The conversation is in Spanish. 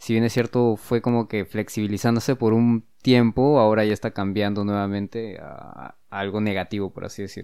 si bien es cierto, fue como que flexibilizándose por un tiempo, ahora ya está cambiando nuevamente a, algo negativo, por así decirlo.